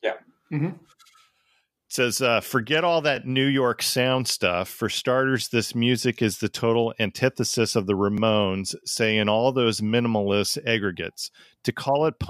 Yeah. hmm says, uh, forget all that New York sound stuff. For starters, this music is the total antithesis of the Ramones, say, in all those minimalist aggregates. To call it